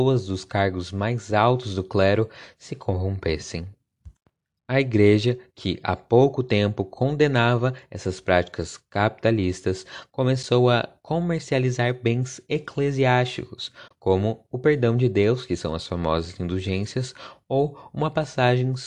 dos cargos mais altos do clero se corrompessem a igreja, que há pouco tempo condenava essas práticas capitalistas, começou a comercializar bens eclesiásticos, como o perdão de Deus, que são as famosas indulgências, ou uma passagem